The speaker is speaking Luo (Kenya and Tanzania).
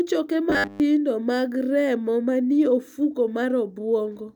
choke matindo mag remo manie ofuko mar obwongo.